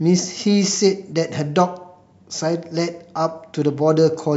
Miss He say that her dog sidled up to the border